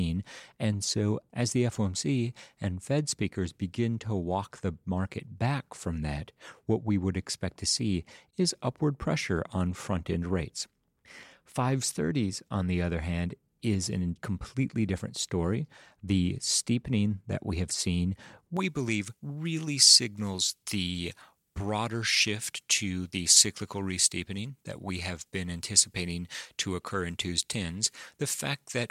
And so, as the FOMC and Fed speakers begin to walk the market back from that, what we would expect to see is upward pressure on front end rates. 530s, on the other hand, is a completely different story. The steepening that we have seen, we believe, really signals the broader shift to the cyclical re-steepening that we have been anticipating to occur in twos tens. The fact that